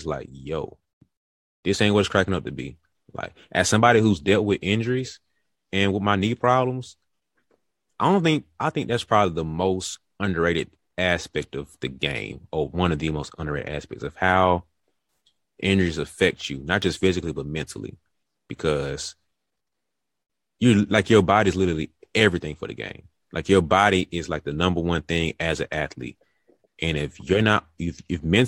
like, yo, this ain't what it's cracking up to be. Like, as somebody who's dealt with injuries and with my knee problems, I don't think I think that's probably the most underrated aspect of the game, or one of the most underrated aspects of how injuries affect you, not just physically but mentally, because you like your body's literally everything for the game. Like your body is like the number one thing as an athlete. And if you're not, if, if mentally